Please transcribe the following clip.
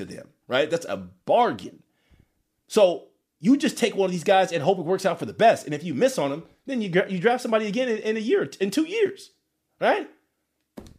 them, right? That's a bargain. So you just take one of these guys and hope it works out for the best. And if you miss on them, then you you draft somebody again in, in a year, in two years right?